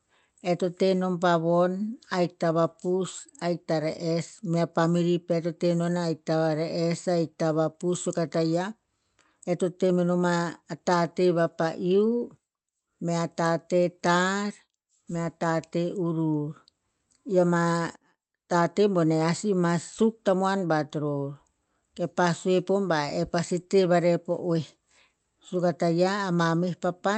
e to teh nom pa von ahik ta vapus, ahik ta re'es mea family pe to tenon ahik ta vare'es, ahik ta vapus suk a taia, e to temenon a tateh vapa iuh mea tateh tarr mea tateh u'rur. I ama tateh boneh ea sih mas suk tamuan bat ror. Ke pa sue po ba e pasi teh va reh po oeh. Suk a taia ama meh papan.